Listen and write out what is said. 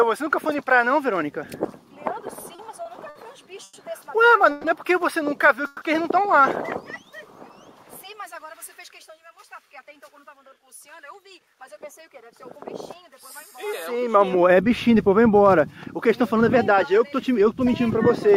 você nunca foi em praia não, Verônica? Leandro, sim, mas eu nunca vi uns bichos desse lado. Ué, mas não é porque você nunca viu que eles não estão lá. sim, mas agora você fez questão de me mostrar, porque até então quando eu tava andando com o Luciano, eu vi. Mas eu pensei o quê? Deve ser algum bichinho, depois vai embora. Sim, é um meu amor, é bichinho, depois vai embora. O que eles estão falando é verdade, eu que tô, eu que tô mentindo pra você.